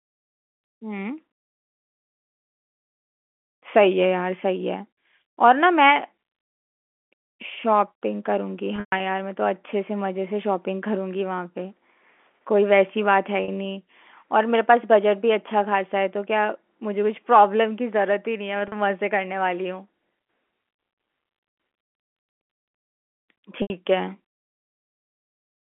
हम्म सही है यार सही है और ना मैं शॉपिंग करूँगी हाँ यार मैं तो अच्छे से मज़े से शॉपिंग करूँगी वहाँ पे कोई वैसी बात है ही नहीं और मेरे पास बजट भी अच्छा खासा है तो क्या मुझे कुछ प्रॉब्लम की ज़रूरत ही नहीं है मैं तो मज़े करने वाली हूँ ठीक है